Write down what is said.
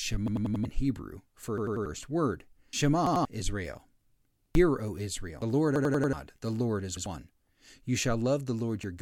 Shema in Hebrew for its first word Shema, Israel. Hear, O Israel, the Lord our God, the Lord is one. You shall love the Lord your